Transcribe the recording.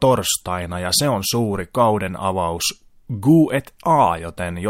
torstaina ja se on suuri kauden avaus Gu et A, joten